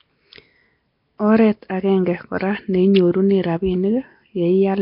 Oreet agenge kora neinyorunee rabiinik yeialde